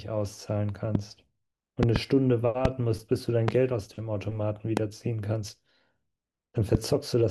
auszahlen kannst und eine Stunde warten musst, bis du dein Geld aus dem Automaten wieder ziehen kannst? Dann verzockst du das